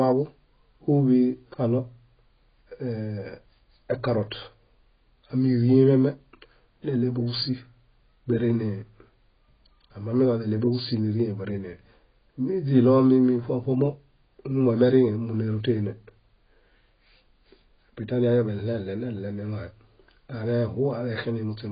aḃaaḃu óḃekalo ekarot ámiriemiame, neɭew bóġusi baree. Amamikalo eɭeboġusi nírĩe barenee. míźiɭoomi ṗomo ṗomo momuriŋe barenie. Epitani añaḃaniɭẽeɭen eɭenilõe